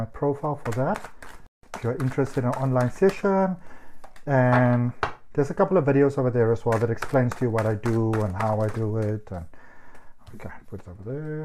profile for that. If you're interested in an online session and there's a couple of videos over there as well that explains to you what I do and how I do it and okay put it over there